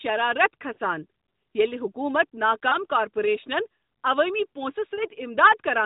شرارتھ کھسان ییٚلہ حکوٗمت ناکام کارپوریشنن عوٲمی پونٛسہٕ سۭتۍ اِمداد كران